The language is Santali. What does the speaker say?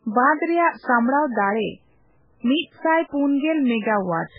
ᱵᱟᱸᱫᱷ ᱨᱮᱭᱟᱜ ᱥᱟᱢᱵᱲᱟᱣ ᱫᱟᱲᱮ ᱢᱤᱛᱥᱟᱴ ᱯᱩᱱᱜᱮᱞ ᱢᱮᱜᱟᱳᱣᱟᱴ ᱾